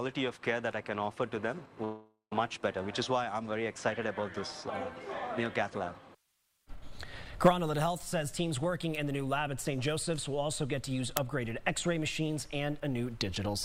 quality of care that I can offer to them was much better, which is why I'm very excited about this uh, new cath lab. Carondelet Health says teams working in the new lab at St. Joseph's will also get to use upgraded x-ray machines and a new digital